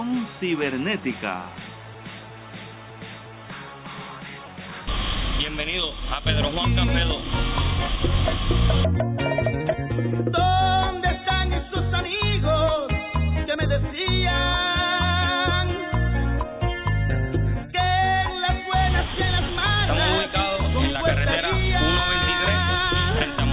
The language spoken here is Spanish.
Cibernética. Bienvenido a Pedro Juan Campedo